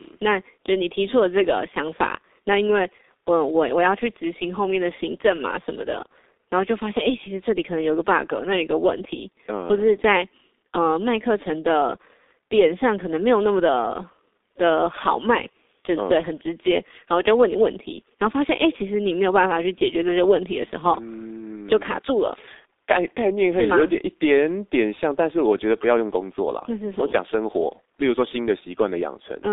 那就你提出了这个想法，那因为我我我要去执行后面的行政嘛什么的，然后就发现，哎，其实这里可能有个 bug，那有个问题，或者在呃卖课程的点上可能没有那么的的好卖。就对，很直接，然后就问你问题，然后发现哎，其实你没有办法去解决这些问题的时候，就卡住了。概概念是有点一点点像，但是我觉得不要用工作啦。我讲生活，例如说新的习惯的养成。